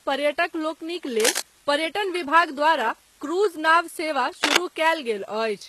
पर्यटकलोकनिक लेल, पर्यटन विभाग द्वारा, क्रूज नाव सेवा शुरू कयल गेल अछि।